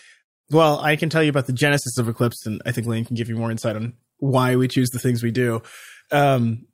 Well, I can tell you about the genesis of Eclipsed, and I think Lane can give you more insight on why we choose the things we do. Um,